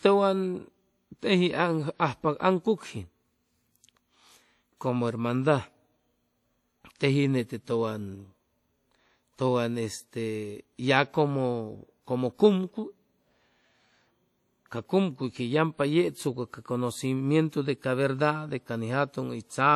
tʉwan tejiajpa ancugji como hermandad teji nete tʉwan tʉwan ya como como cumcuy ca cumcuy que yampa yechsucʉ conocimientu de ca verda de ca ni jatʉŋ hʉy tzame